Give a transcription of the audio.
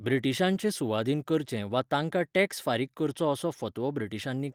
ब्रिटीशांचे सुवाधीन करचें वा तांकां टॅक्स फारीक करचो असो फतवो ब्रिटीशांनी